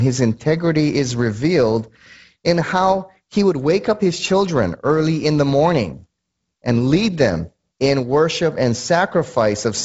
his integrity is revealed in how he would wake up his children early in the morning and lead them in worship and sacrifice of